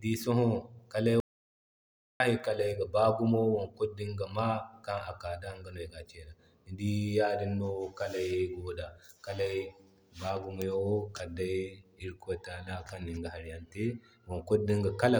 di sõhõ kalay lissahi kalay ga baa gumo wo kulu dinga ma kan a kaa da no iga ke da. Ni dii yadin no kalay wo gonon da, kalay iga ba gumo kadday irikoy tala kannin ga hari yaŋ te, wo kulu dinga kala